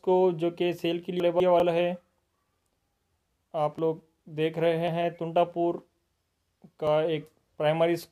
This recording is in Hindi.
को जो कि सेल के लिए अवेलेबल है आप लोग देख रहे हैं तुंडापुर का एक प्राइमरी